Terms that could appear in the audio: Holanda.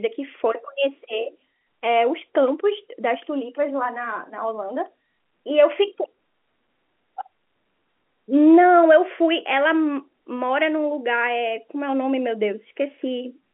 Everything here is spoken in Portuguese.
que foi conhecer é, os campos das tulipas lá na, na Holanda. E eu fiquei. Não, eu fui. Ela m- mora num lugar. É... Como é o nome, meu Deus? Esqueci.